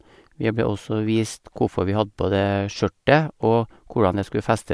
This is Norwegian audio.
Vi ble også vist hvorfor vi hadde på det skjørtet, og hvordan det skulle festes.